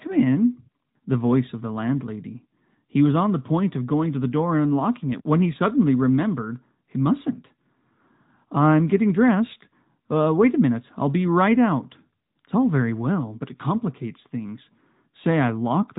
come in? The voice of the landlady. He was on the point of going to the door and unlocking it when he suddenly remembered he mustn't. I'm getting dressed. Uh, wait a minute, I'll be right out. It's all very well, but it complicates things. Say I lock the